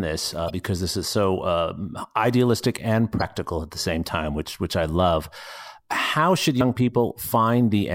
this, uh, because this is so uh, idealistic and practical at the same time, which which I love. How should young people find the